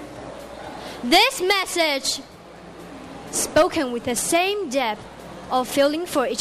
this message, spoken with the same depth of feeling for each